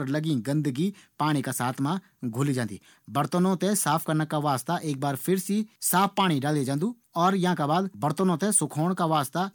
लगी गंदगी पाणी का साथ बगी जांदी। बर्तनों थें साफ करना का वास्ता एक बार फिर से साफ पाणी डाले जांदू। और यांका बाद बर्तनों थें सुखोण का वास्ता